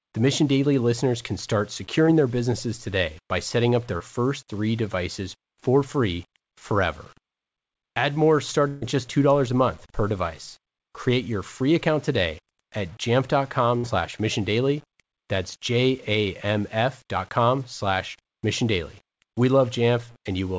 The Mission Daily listeners can start securing their businesses today by setting up their first three devices for free forever. Add more starting at just $2 a month per device. Create your free account today at jamf.com slash mission daily. That's J-A-M-F dot com slash mission daily. We love Jamf and you will